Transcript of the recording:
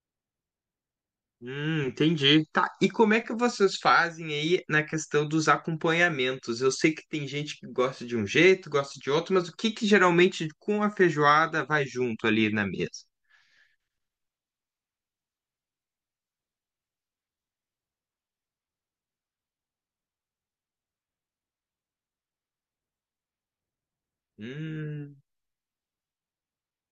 hum, entendi. Tá, e como é que vocês fazem aí na questão dos acompanhamentos? Eu sei que tem gente que gosta de um jeito, gosta de outro, mas o que que geralmente com a feijoada vai junto ali na mesa? Hum.